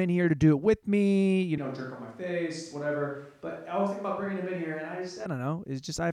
in here to do it with me, you know, jerk on my face, whatever. But I was thinking about bringing him in here, and I just, I don't know. It's just I